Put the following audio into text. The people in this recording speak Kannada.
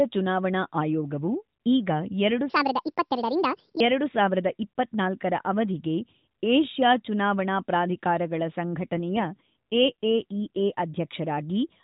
ಚುನಾವಣಾ ಆಯೋಗವು ಈಗ ೨೦೨೨ ರಿಂದ ೨೦೨೪ ರ ಅವಧಿಗೆ ಏಷ್ಯಾ ಚುನಾವಣಾ ಪ್ರಾಧಿಕಾರಗಳ ಸಂಘಟನೆಯ ಎಎಇಎ ಅಧ್ಯಕ್ಷರಾಗಿ